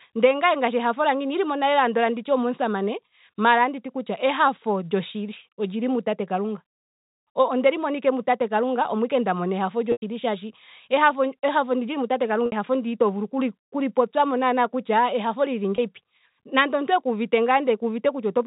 Ndele ngaashi ehafo lyandje inandi li mona lela ngeno ndi tye omomusamane. maara otanditi kutya ehafo lyoshili olili mu tate kalunga. O ondeli mona ashike mu tat kalunga omo ashike nda mona ehafo lyoshili shaashi ehaf ehafo ndi lili mu tate kalunga ehafao ndi itoo vulu oku li popya mo naana kutya ehafo lili ngiini. Nenge omuntu ekuuvite ngaa ndele kuuvite kutya oto